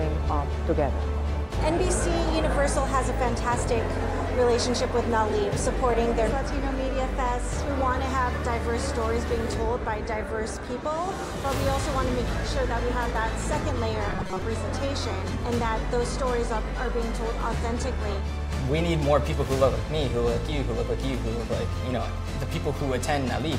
up together. NBC Universal has a fantastic relationship with Nalip, supporting their Latino Media Fest. We want to have diverse stories being told by diverse people, but we also want to make sure that we have that second layer of representation and that those stories are, are being told authentically. We need more people who look like me, who look like you, who look like you, who look like, you know, the people who attend Nalip.